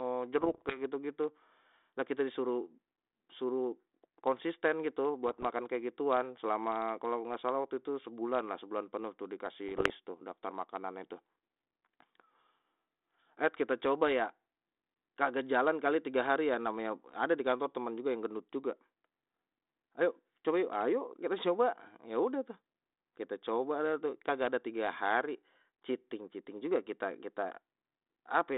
jeruk kayak gitu- gitu lha kita disuruh suruh konsisten gitu buat makan kayak gituan selama kalau nggak salah waktu itu sebulan lah sebulan penuh tuh dikasih list tuh daftar makanane tuh, et kita coba ya kagak jalan kali tiga hari ya namanya ada di kantor teman juga yang gendut juga, ayo coba ayo ayo kita coba, ya udah tuh kite coba dah tu kagak ada tiga hari, citing citing juga kita kita ape